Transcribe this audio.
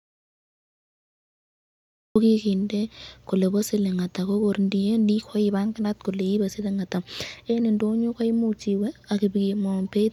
kokikinde kole bo siling ata , ko kor indiwendi koibanganat kole iibe siling ata, eng indoyo imuch iwe akemwaun beit